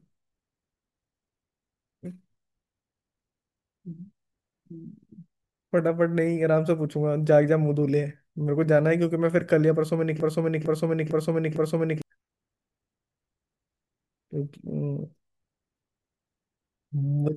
फटाफट नहीं आराम से पूछूंगा जाग जा मुंह धो ले मेरे को जाना है क्योंकि मैं फिर कल या परसों में निकलूंगा क्योंकि, अम, मुझे